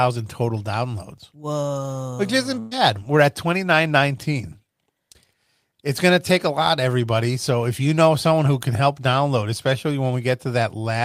total downloads. Whoa. Which isn't bad. We're at 2919 it's going to take a lot, everybody. So if you know someone who can help download, especially when we get to that